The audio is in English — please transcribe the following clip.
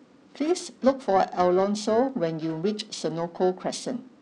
please look for Alonso when you reach Senoko Crescent